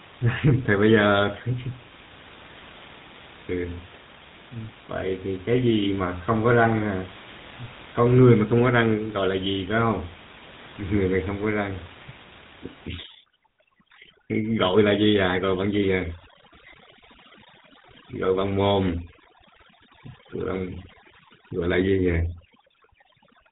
thì bây giờ ừ, vậy thì cái gì mà không có răng à? con người mà không có răng gọi là gì phải không người mà không có răng gọi là gì à gọi bằng gì à gọi bằng mồm gọi bằng gọi là gì à